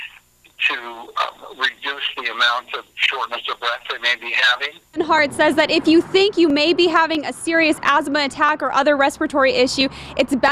to um, reduce the amount of shortness of breath they may be having. Lenhart says that if you think you may be having a serious asthma attack or other respiratory issue, it's